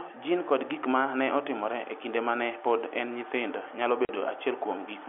jin kod gik ma ne otimore e kinde ma ne pod en nyithindo nyalo bedo achiel kuom gik